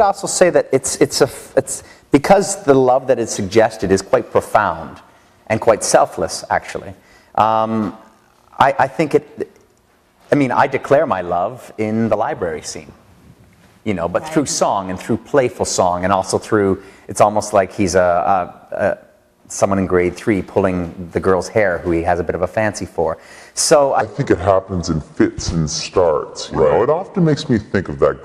also say that it's it's a it's because the love that is suggested is quite profound and quite selfless, actually. Um, I, I think it. I mean, I declare my love in the library scene you know, but right. through song and through playful song and also through, it's almost like he's a, a, a, someone in grade three pulling the girl's hair who he has a bit of a fancy for. So I think it happens in fits and starts, you right. know. It often makes me think of that